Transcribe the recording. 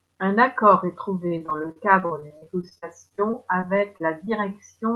Un accord est trouvé dans le cadre des négociations avec la direction